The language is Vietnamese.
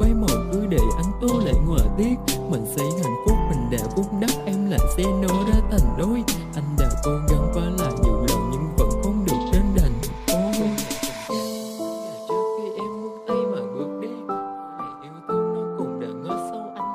quay màu cứ để anh tô lại ngọa tiếc mình xây hạnh phúc mình đã vun đắp em lại xe nô ra thành đôi anh đã cố gắng